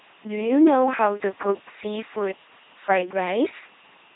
do you know how to cook Seafood Fried Rice